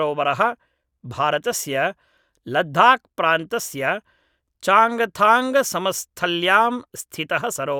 भारतस्य लद्दाख्प्रान्तस्य चाङ्गथाङ्गसमस्थल्यां स्थितः